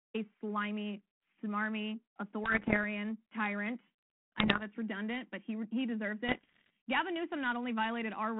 a slimy, smarmy, authoritarian tyrant I know that's redundant, but he he deserves it. Gavin Newsom not only violated our